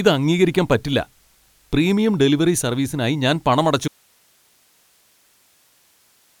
ഇത് അംഗീകരിക്കാൻ പറ്റില്ല ! പ്രീമിയം ഡെലിവറി സർവീസിനായി ഞാൻ പണമടച്ചു,